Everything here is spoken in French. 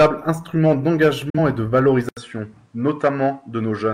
instrument d’engagement et de valorisation, notamment de nos jeunes.